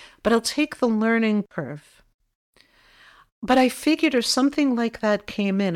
But I'll take the learning curve. But I figured if something like that came in,